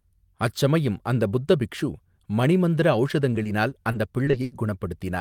அச்சமயம் அந்த புத்த பிக்ஷு மணிமந்திர ஔஷதங்களினால் அந்தப் பிள்ளையைக் குணப்படுத்தினார்.